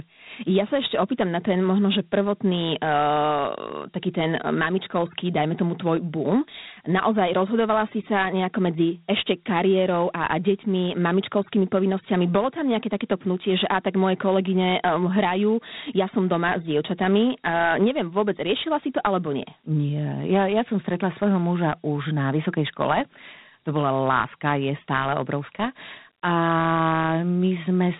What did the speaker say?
Ja sa ešte opýtam na ten možno, že prvotný uh, taký ten mamičkovský, dajme tomu tvoj boom. Naozaj rozhodovala si sa nejako medzi ešte kariérou a, a deťmi, mamičkovskými povinnosťami. Bolo tam nejaké takéto pnutie, že a tak moje kolegyne um, hrajú, ja som doma s dievčatami. Uh, neviem, vôbec riešila si to alebo nie? Nie. Ja, ja som stretla svojho muža už na vysokej škole to bola láska, je stále obrovská. A my sme